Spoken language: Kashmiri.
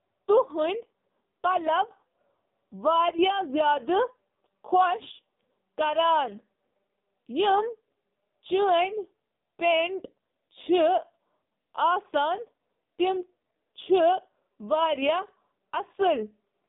تُہٕنٛدۍ پَلو وُچھِتھ سٮ۪ٹھاہ خۄش۔ تُہُنٛد پینٹ چُھ ہمیشہٕ واریاہ اصل ۔